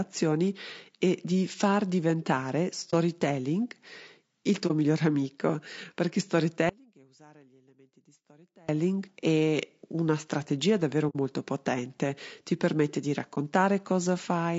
relazioni è di far diventare storytelling il tuo miglior amico, perché storytelling e usare gli elementi di storytelling è una strategia davvero molto potente, ti permette di raccontare cosa fai,